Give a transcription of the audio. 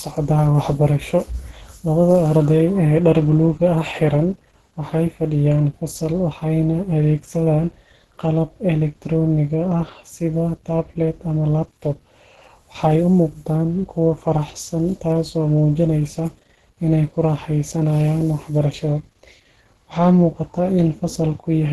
kasocdah waxbarasho , lawada aradey ee dar buluga xeeran waxay fadiyannfasalo waxay adesadan qalab electronic eeh setha tabletorlaptop waxay u muqdah kuwa faraxsan taaso mujineysoh inay kuraxeysanayan waxbarashada, waxamuqatah in fasalku oo